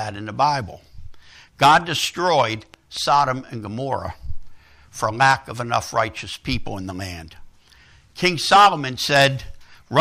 that in the Bible. God destroyed Sodom and Gomorrah for lack of enough righteous people in the land. King Solomon said,